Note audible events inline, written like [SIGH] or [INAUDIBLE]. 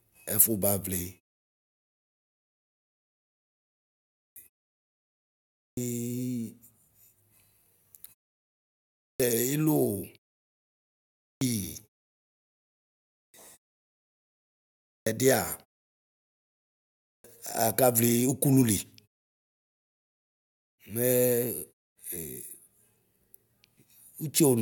ɛfu bavliyɛ. uyii eilu, nɛlɛdia akalavli ukululi, mɛɛ [HESITATION] utsone,